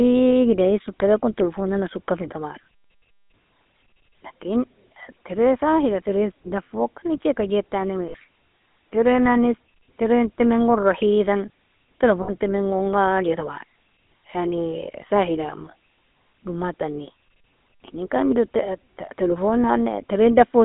digida ien sokirakon telefonana sokafi taban lakin tarei sahila tarein dafikani ijakia joeitarnami eri tareinani tarei tamangon rakhisan telefon tamangon galia taban yani sahilaimo domadtani inenkarmedo telefonnani tarein dafosi